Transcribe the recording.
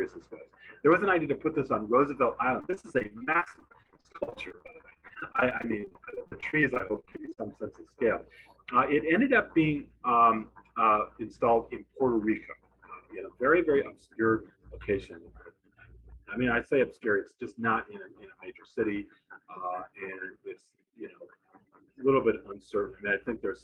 this was, there was an idea to put this on Roosevelt Island. This is a massive sculpture, by the way. I, I mean, the trees, I hope, give you some sense of scale. Uh, it ended up being um, uh, installed in Puerto Rico, uh, in a very, very obscure location. I mean, I say obscure, it's just not in a, in a major city, uh, and it's, you know, a little bit uncertain. I mean, I think there's